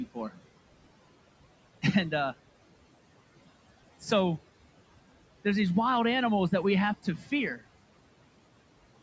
for. And uh, so there's these wild animals that we have to fear